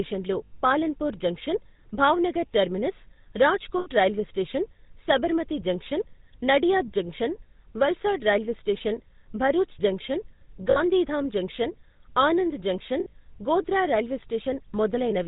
స్టేషన్లు Palanpur junction, Bhavnagar terminus, Rajkot railway station, Sabarmati junction, Nadiad junction, Valsad railway station, Bharuch junction, Gandhidham junction, Anand junction, Godhra railway station మొదలైనవి.